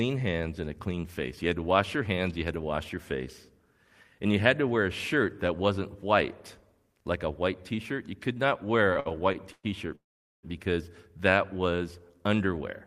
clean hands and a clean face. You had to wash your hands, you had to wash your face. And you had to wear a shirt that wasn't white like a white t shirt. You could not wear a white t shirt because that was underwear.